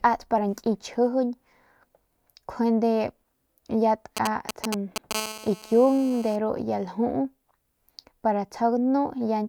tat pa nki tchjijiñ njuende ya tat kiung de ru ya ljuu para tsjau ganu ya